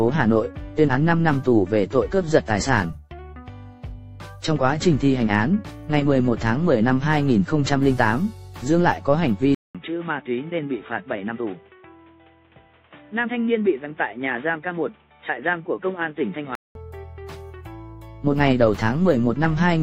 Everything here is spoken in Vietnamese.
Hà Nội, tuyên án 5 năm tù về tội cướp giật tài sản. Trong quá trình thi hành án, ngày 11 tháng 10 năm 2008, Dương lại có hành vi tàng trữ ma túy nên bị phạt 7 năm tù. Nam thanh niên bị gắn tại nhà giam K1, trại giam của công an tỉnh Thanh Hóa. Một ngày đầu tháng 11 năm